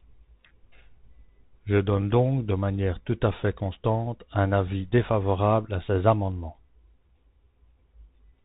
Je donne donc, de manière tout à fait constante, un avis défavorable à ces amendements.